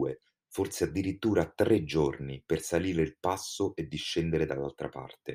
forse addirittura tre, giorni per salire il passo e discendere dall'altra parte.